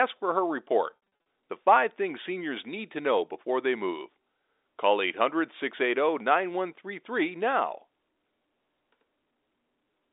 ask for her report. The five things seniors need to know before they move. Call 800 680 9133 now.